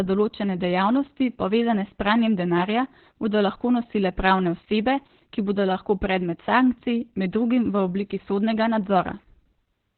določene dejavnosti, povezane s pranjem denarja, bodo lahko nosile pravne osebe, ki bodo lahko predmet sankcij, med drugim v obliki sodnega nadzora.